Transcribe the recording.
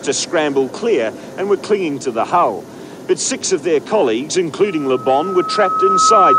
to scramble clear and were clinging to the hull. But six of their colleagues, including Le Bon, were trapped inside